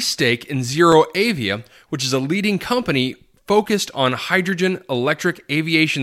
stake in Zero Avia, which is a leading company focused on hydrogen electric aviation